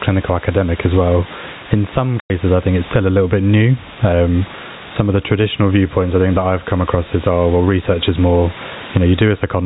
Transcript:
clinical academic as well, in some cases, I think it's still a little bit new. Um, some of the traditional viewpoints I think that I've come across is, oh, well, research is more, you know, you do a